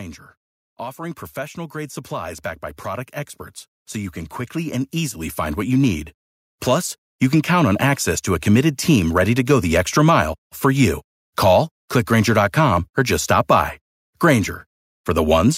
Grainger, offering professional grade supplies backed by product experts so you can quickly and easily find what you need. Plus, you can count on access to a committed team ready to go the extra mile for you. Call, clickgrainger.com, or just stop by. Grainger for the ones